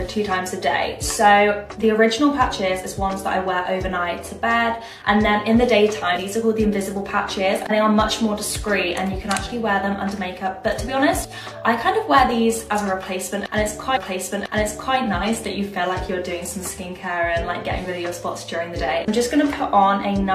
two times a day. So the original patches is ones that I wear overnight to bed, and then in the day daytime. These are called the invisible patches and they are much more discreet and you can actually wear them under makeup. But to be honest, I kind of wear these as a replacement and it's quite nice that you feel like you're doing some skincare and like getting rid of your spots during the day. I'm just gonna put on a